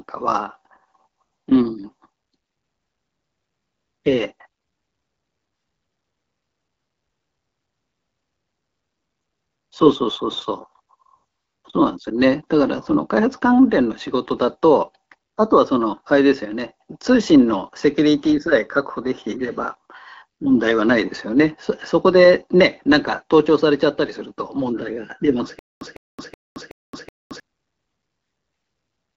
かは。うん。ええ。そうそうそうそう。そうなんですよね。だからその開発関連の仕事だと、あとはその、あれですよね。通信のセキュリティさえ確保できていれば問題はないですよね。そ、そこでね、なんか盗聴されちゃったりすると問題が出ますけ